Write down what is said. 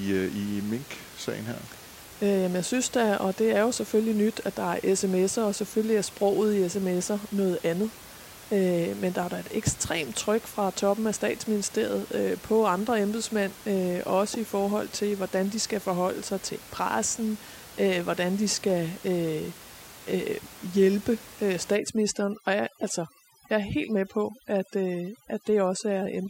øh, i mink-sagen her? Øh, jamen, jeg synes da, og det er jo selvfølgelig nyt, at der er sms'er, og selvfølgelig er sproget i sms'er noget andet. Øh, men der er da et ekstremt tryk fra toppen af statsministeriet øh, på andre embedsmænd, øh, også i forhold til, hvordan de skal forholde sig til pressen, hvordan de skal hjælpe statsministeren. Og jeg, altså, jeg er helt med på, at, at det også er